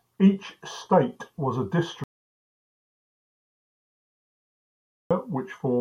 Each State was a district, which formed